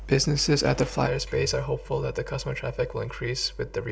businesses at the Flyer's base are hopeful that the customer traffic will increase with the